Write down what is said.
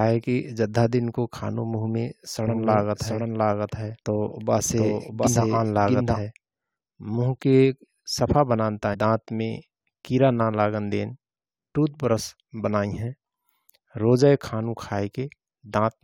काहेकि जद्धा दिनको खानु मुहमे सणन लागतहय तओ बासे गिन्ध आन लागतहय । मुहके सफा बनान दाँतमे किरा ना लागन देन टुथ ब्रस बनाई हयं । रोजय खानु खाएके दाँत